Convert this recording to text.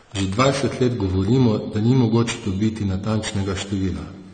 Že dvajset let govorimo, da ni mogoče dobiti natančnega števila.